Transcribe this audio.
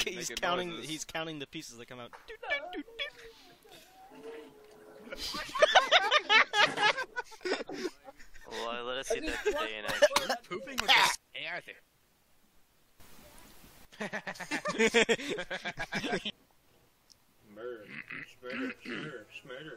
he's, he's counting noises. he's counting the pieces that come out. well, let us see that today in action. Pooping with this AR thing. Murder, murder, murder, murder.